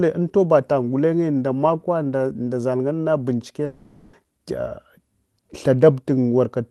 untobatan ngulenye nda makwa nda zalnganana benchikena thadadabu tahun